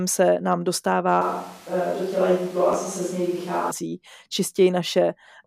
se nám dostává eh, do těla jídlo a zase z něj vychází. Čistěji naše